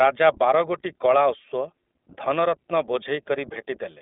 ରାଜା ବାରଗୋଟି କଳା ଅଶ୍ୱ, ଧନରତ୍ନ ବୋଝେଇ କରି ଭେଟି ଦେଲେ ।